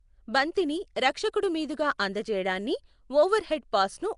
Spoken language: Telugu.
బంతిని రక్షకుడు మీదుగా అందచేయడాన్ని ఓవర్ హెడ్ పాస్ను